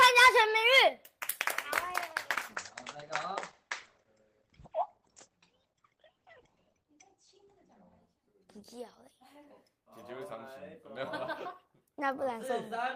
不叫，姐姐伤心，没有。那不然算。四三